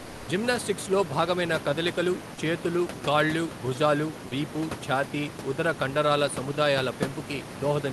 జిమ్నాస్టిక్స్లో భాగమైన కదలికలు, చేతులు, కాళ్ళు, భుజాలు, వీపు, ఛాతీ, ఉదర కండరాల సముదాయాల పెంపుకి దోహదం